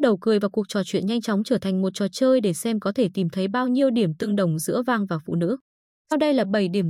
đầu cười và cuộc trò chuyện nhanh chóng trở thành một trò chơi để xem có thể tìm thấy bao nhiêu điểm tương đồng giữa vang và phụ nữ. Sau đây là 7 điểm